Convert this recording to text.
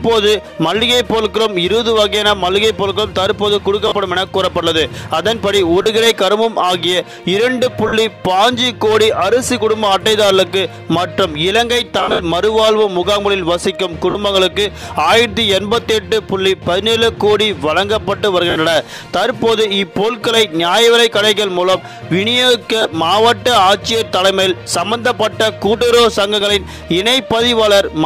தற்போது மளிகை பொருட்களும் இருபது வகையான மளிகை பொருட்களும் தற்போது கொடுக்கப்படும் என கூறப்பட்டுள்ளது அதன்படி ஒரு கிரை கரும்பும் ஆகிய இரண்டு புள்ளி பாஞ்சு கோடி அரிசி குடும்ப அட்டைதாரர்களுக்கு மற்றும் இலங்கை தமிழ் மறுவாழ்வு முகாம்களில் வசிக்கும் குடும்பங்களுக்கு ஆயிரத்தி எண்பத்தி எட்டு புள்ளி பதினேழு கோடி வழங்கப்பட்டு வருகின்றன தற்போது இப்பொருட்களை நியாய விலை கடைகள் மூலம் விநியோகிக்க மாவட்ட ஆட்சியர் தலைமையில் சம்பந்தப்பட்ட கூட்டுறவு சங்கங்களின் இணை பதிவாளர்